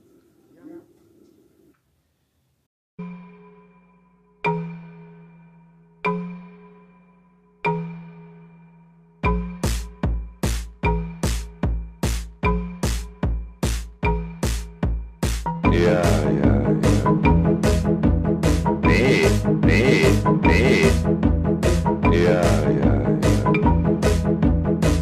Yeah, yeah.